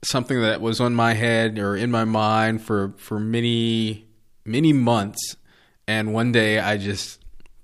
something that was on my head or in my mind for for many many months, and one day I just